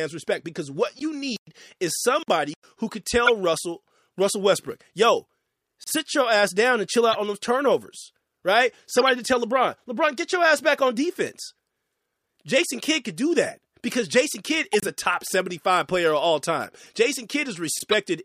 respect. Because what you need is somebody who could tell Russell Russell Westbrook, yo, sit your ass down and chill out on those turnovers right? Somebody to tell LeBron, LeBron, get your ass back on defense. Jason Kidd could do that because Jason Kidd is a top 75 player of all time. Jason Kidd is respected